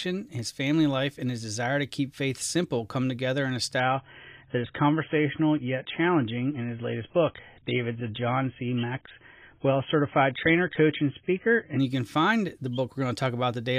his family life, and his desire to keep faith simple come together in a style that is conversational yet challenging in his latest book. David's a John C. Maxwell certified trainer, coach, and speaker, and you can find the book we're going to talk about today